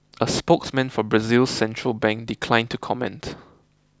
a spokesman for Brazil's central bank declined to comment